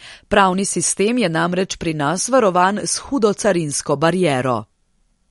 Pravni sistem je namreč pri nas varovan s hudo carinsko bariero.